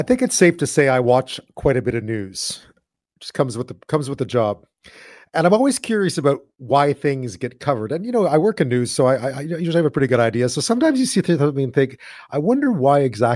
think it's safe to say I watch quite a bit of news. It just comes with the comes with the job. And I'm always curious about why things get covered. And you know, I work in news, so I, I usually have a pretty good idea. So sometimes you see something and think, I wonder why exactly